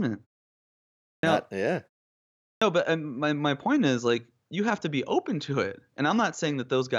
now, not, yeah. no, but my my point is like you have to be open to it. And I'm not saying that those